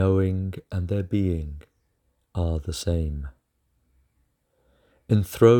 knowing and their being are the same. Enthroned